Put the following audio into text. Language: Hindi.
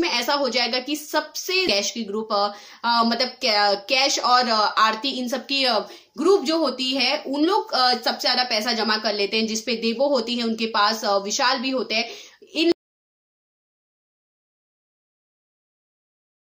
में ऐसा हो जाएगा कि सबसे कैश की ग्रुप मतलब कैश और आरती इन सब की ग्रुप जो होती है उन लोग सबसे ज्यादा पैसा जमा कर लेते हैं जिसपे देवो होती है उनके पास विशाल भी होते हैं इन